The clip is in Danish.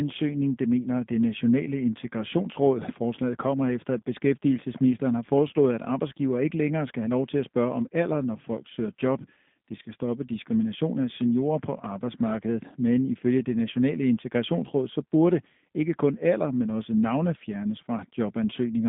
jobansøgning, det mener det Nationale Integrationsråd. Forslaget kommer efter, at beskæftigelsesministeren har foreslået, at arbejdsgiver ikke længere skal have lov til at spørge om alder, når folk søger job. Det skal stoppe diskrimination af seniorer på arbejdsmarkedet. Men ifølge det Nationale Integrationsråd, så burde ikke kun alder, men også navne fjernes fra jobansøgninger.